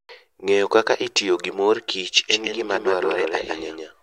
Ng'eyo kaka itiyo gi mor kich en gima dwarore ahinya.